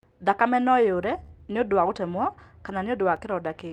Thakame no iure nĩ ũndũ wa gũtemwo kana nĩ ũndũ wa kĩronda